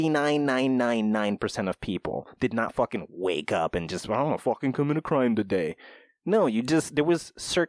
of people did not fucking wake up and just, oh, I am going to fucking commit a crime today. No, you just, there was